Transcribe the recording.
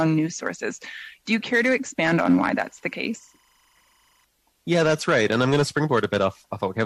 news sources. Do you care to expand on why that's the case? Yeah, that's right. And I'm going to springboard a bit off, off what Kevin